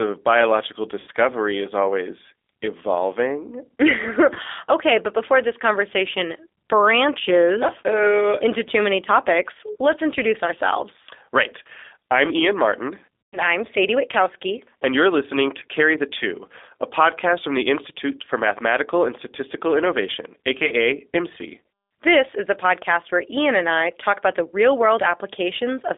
of biological discovery is always evolving. okay, but before this conversation branches Uh-oh. into too many topics, let's introduce ourselves. Right. I'm Ian Martin. I'm Sadie Witkowski. And you're listening to Carry the Two, a podcast from the Institute for Mathematical and Statistical Innovation, aka IMSI. This is the podcast where Ian and I talk about the real world applications of